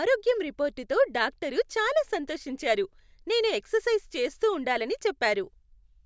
ఆరోగ్యం రిపోర్టుతో డాక్టరు చాలా సంతోషించారు, నేను ఎక్సర్సైజ్ చేస్తూ ఉండాలని చెప్పారు.